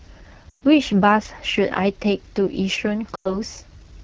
which bus should I take to Yishun Close